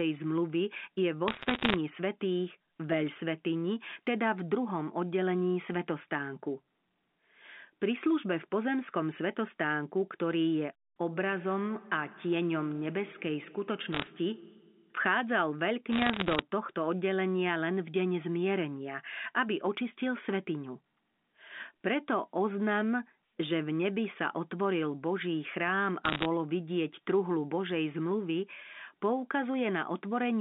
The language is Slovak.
zmluvy je vo svetini svetých veľsvetini, teda v druhom oddelení svetostánku. Pri službe v pozemskom svetostánku, ktorý je obrazom a tieňom nebeskej skutočnosti, vchádzal veľkňaz do tohto oddelenia len v deň zmierenia, aby očistil svetiňu. Preto oznam že v nebi sa otvoril Boží chrám a bolo vidieť truhlu Božej zmluvy, poukazuje na otvorenie